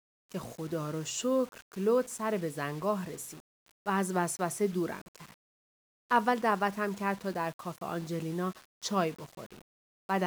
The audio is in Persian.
که خدا رو شکر کلود سر به زنگاه رسید و از وسوسه دورم کرد. اول دعوتم کرد تا در کافه آنجلینا چای بخوریم و